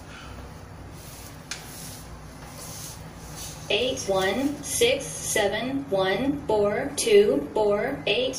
eight one six seven one four two four eight